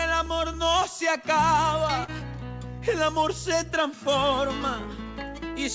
el amor no se acaba. El amor se transforma y